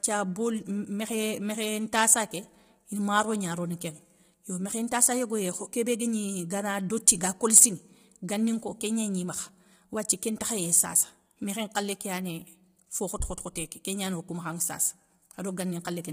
Wathia bolini mékhé mékhé ntassa ké ina maro gna roni kén ŋa yo mékhé ntassa yogo yéy kho kébéguégni gana doti ga kolissini ganinko kégnégni makha, wathia kén ntakhayéy sasa, mékhén nkhalé kéyanéy fo khotkhotkhotéké kégnéno kou makhan sasa ado hani nkhalé ké